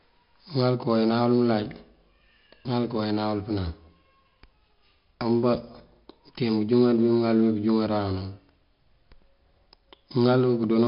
Mëŋal këwayanan wul mëlaj, mëŋal këwayanan wul pënam. Á mëmbá këteen bëjúŋar bí mëŋal bí pëjúŋaran wul. Mëŋalu këdoona